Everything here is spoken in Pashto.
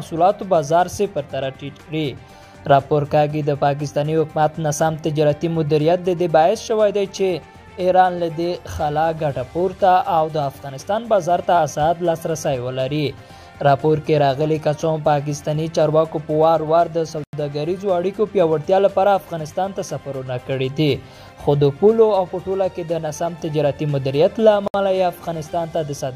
محصولاتو بازار صفر ته راټیټ کړي راپور کاږي د پاکستانی حکومت ناسم تجارتي مدیریت د دې باعث شوی دی چې ایران له دې خلا ګټه پورته او د افغانستان بازار ته آزاد لاسرسی ولري راپور کې راغلي کڅو پاکستانی چارواکو په وار وار د سوداګریزو اړیکو پیاوړتیا لپاره افغانستان ته سفرونه کړي دي خو د پولو او پټوله کې د ناسم تجارتي مدیریت له امله افغانستان ته د